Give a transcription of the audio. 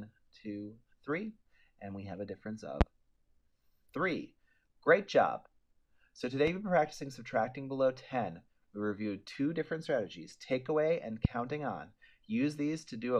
two, three. And we have a difference of three. Great job. So today we've been practicing subtracting below 10. We reviewed two different strategies, takeaway and counting on. Use these to do